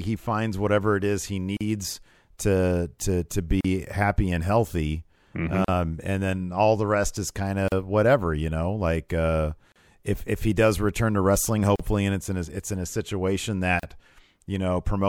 he finds whatever it is he needs to to to be happy and healthy. Mm-hmm. Um, and then all the rest is kind of whatever, you know. Like, uh, if if he does return to wrestling, hopefully, and it's in a, it's in a situation that you know promotes